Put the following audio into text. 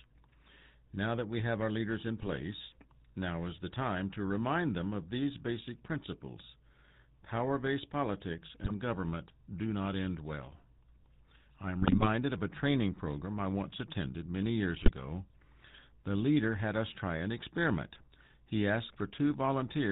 Now that we have our leaders in place, now is the time to remind them of these basic principles. Power based politics and government do not end well. I am reminded of a training program I once attended many years ago. The leader had us try an experiment. He asked for two volunteers